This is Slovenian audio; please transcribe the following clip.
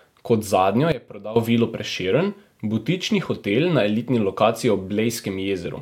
Kot zadnjo je prodal Vilo Prešeren, butični hotel na elitni lokaciji ob Blejskem jezeru.